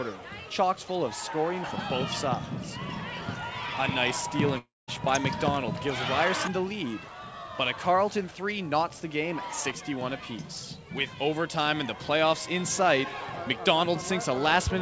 chock full of scoring from both sides. A nice steal and by MacDonald gives Ryerson the lead, but a Carleton 3 knots the game at 61 apiece. With overtime and the playoffs in sight, MacDonald sinks a last